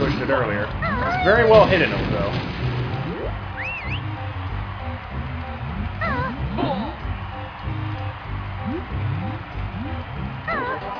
pushed it earlier. It's very well hidden, though.